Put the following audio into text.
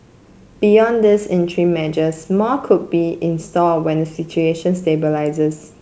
beyond these interim measures more could be in store when the situation stabilises